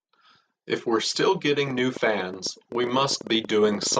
If we're still getting new fans, we must be doing